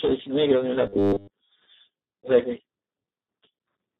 diecinueve creo que no la puso, o sea que